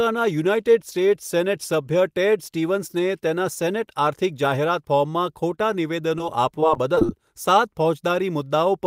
United States Senate સભ્ય Ted સ્ટીવન્સને તેના સેનેટ આર્થિક જાહેરાત ફોર્મમાં ખોટા નિવેદનો આપવા બદલ સાત ફોજદારી મુદ્દાઓ